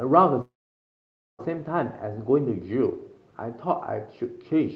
around the same time as going to jail I thought I should change